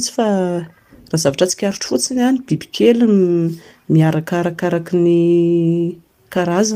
fa raha ny zavatra tsikaritro fotsiny ny bibikely miaraka araky ny karazany.